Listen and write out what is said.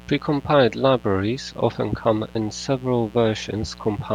Precompiled libraries often come in several versions compiled